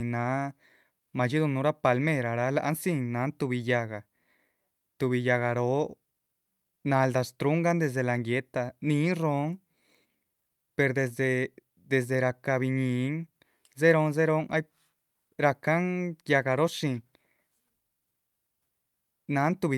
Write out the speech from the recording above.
nin náha madxíduhu núhura palmerarah láhan dzín náhan tuhbi yáhga tuhbi yáhga róho. naldáh shtruhungan desde lan guéhetah, níhin róhon per desde, desde rahca biñíhin dzérohon dzérohon, rahcan yáhga róho shín, náhan tuhbi